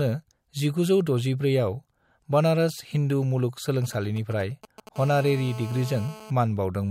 1964 आव बनारस हिंदू मुलुग सोलोंसालिनिफ्राय हनारेरि दिग्रिजों मान बाउदोंमोन।